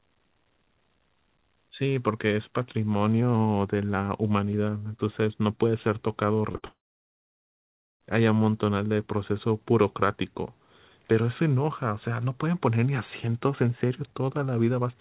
Sí, porque es patrimonio de la humanidad. Entonces no puede ser tocado o retocado haya un montonal de proceso burocrático. Pero eso enoja, o sea, no pueden poner ni asientos, en serio, toda la vida va a